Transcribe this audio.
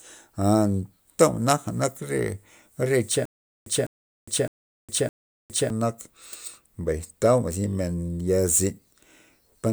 anta jwa'na nak re- re chan nak mbay taga thi men yazin pa